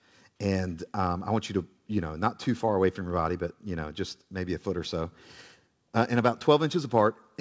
And um, I want you to, you know, not too far away from your body, but, you know, just maybe a foot or so, uh, and about 12 inches apart,